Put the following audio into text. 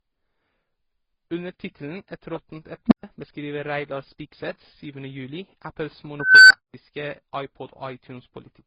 Under tittelen «Et råttent eple» beskriver Reidar Spigseth 7. juli Apples monopolistiske iPod- og iTunes-politikk.